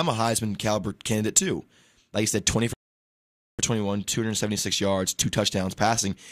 a Heisman caliber candidate too. Like you said, 20 for 21, 276 yards, two touchdowns passing,